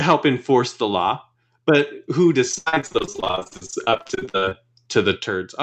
help enforce the law but who decides those laws is up to the to the turds.